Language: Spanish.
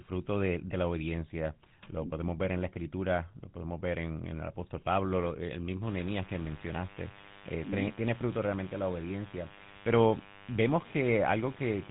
fruto de, la obediencia. Lo podemos ver en la escritura, lo podemos ver en, el apóstol Pablo, el mismo Nehemías que mencionaste. Eh, tiene fruto realmente la obediencia. Pero vemos que algo que,